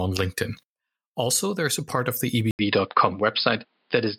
on LinkedIn. Also, there's a part of the ebv.com website that is